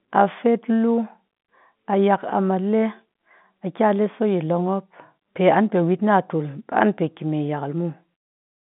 a fet lu a yak am ale aki ale so yi long mop pe an pe wit a tul ba an pe ki me yakal mu.